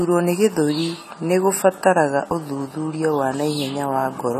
nĩ gĩthũri nĩ ĩbataraga ũthuthuria wa naihenya wa ngoro